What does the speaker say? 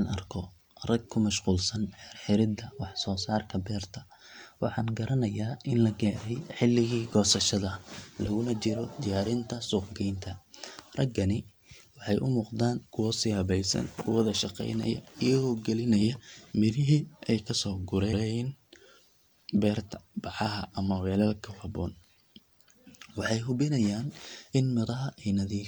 arko rag ku mashquulsan xirxiridda waxsoosaarka beerta waxaan garanayaa in la gaaray xilligii goosashada laguna jiro diyaarinta suuqgeynta. Raggani waxay u muuqdaan kuwo si habaysan u wada shaqeynaya iyagoo gelinaya mirihii ay ka soo gooyeen beerta bacaha ama weelal ku habboon. Waxay hubinayaan in miraha ay nadiif